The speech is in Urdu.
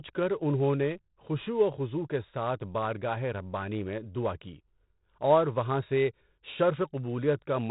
کر انہوں نے خشوع و خضوع کے ساتھ بارگاہ ربانی میں دعا کی اور وہاں سے شرف قبولیت کا